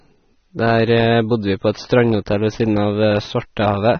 Der bodde vi på et strandhotell ved siden av Svartehavet.